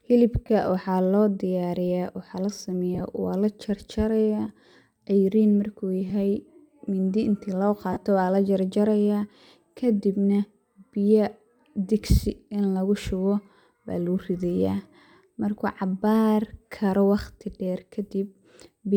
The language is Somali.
Hilibka waxaa loo diyaariya waxaa lasameeya waa la jarjariya ,ceyrin marku yahay mindi inti loo qaato aa lajar jaraya, kadibna biya digso in lagu shubo aya lugu ridiya, markuu cabaar karo waqti dheer kadib